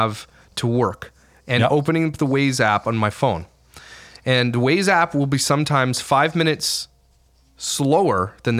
to work and yep. opening the Waze app on my phone. And the Waze app will be sometimes five minutes slower than the